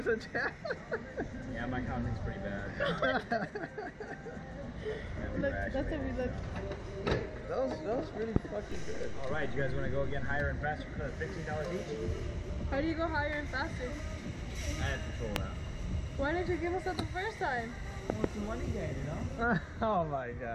a chat. yeah, my counting's pretty bad. look, that's what we look. That was, that was really fucking good. All right, you guys want to go again higher and faster for $15 each? How do you go higher and faster? I had control that. Why didn't you give us that the first time? Well, it's a money game, you know? oh my god.